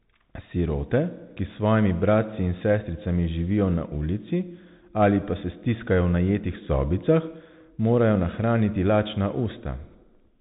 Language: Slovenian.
Sirote, ki s svojimi bratci in sestricami živijo na ulici ali pa se stiskajo v najetih sobicah, morajo nahraniti lačna usta.